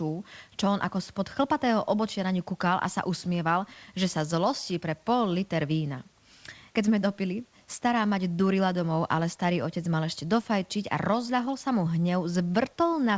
čo on ako spod chlpatého obočia na ňu kúkal a sa usmieval, že sa zlosti pre pol liter vína. Keď sme dopili, stará mať durila domov, ale starý otec mal ešte dofajčiť a rozľahol sa mu hnev, zvrtol na